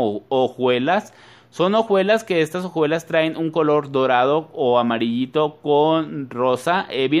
hojuelas, son hojuelas que estas hojuelas traen un color dorado o amarillito con rosa. Eh, viene